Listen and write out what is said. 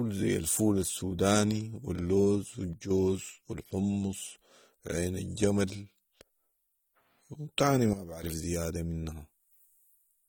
ذي الفول السوداني و اللوز و الجوز و الحمص وعين الجمل ، تاني ما بعرف زياده منها